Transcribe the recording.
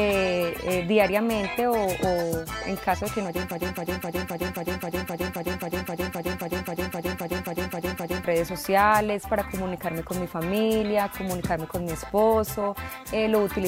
eh, eh, diariamente o, en caso de que no haya redes sociales, para comunicarme con mi familia, comunicarme con mi esposo, eh, lo utilizo